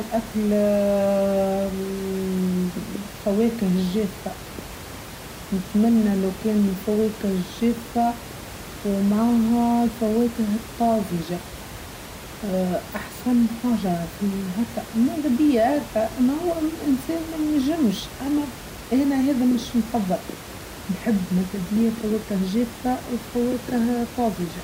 أكل الفواكه الجافة نتمنى لو كان الفواكه الجافة ومعها الفواكه الطازجة أحسن حاجة في الهكة ما دبيا هكا ما هو إنسان ما ينجمش أنا هذا مش نفضل نحب ما دبيا فواكه جافة وفواكه طازجة.